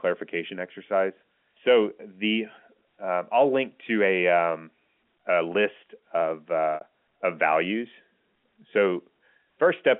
clarification exercise. So the uh, I'll link to a um, a list of, uh, of values. So, first step